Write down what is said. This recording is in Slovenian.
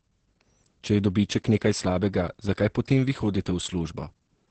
Če je dobiček nekaj slabega, zakaj potem vi hodite v službo?